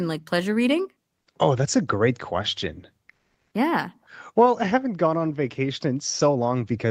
and like pleasure reading? Oh, that's a great question. Yeah. Well, I haven't gone on vacation in so long because